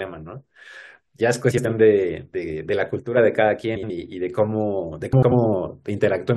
¿no? Ya es cuestión de, de- de la cultura de cada quien y, y de cómo, de cómo interactuemos